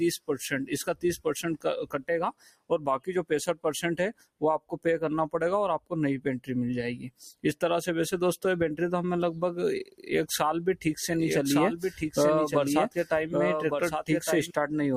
तीस परसेंट इसका तीस परसेंट कटेगा और बाकी जो पैंसठ परसेंट है वो आपको पे करना पड़ेगा और आपको नई बैटरी मिल जाएगी इस तरह से वैसे दोस्तों ये बैटरी तो हमें लगभग एक साल भी ठीक से नहीं चली है बरसात के टाइम में ट्रैक्टर ठीक से स्टार्ट नहीं हो